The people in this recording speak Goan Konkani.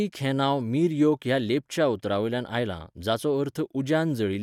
हें नांव मीर योक ह्या लेप्चा उतरांवयल्यान आयलां, जाचो अर्थ 'उज्यान जळिल्ली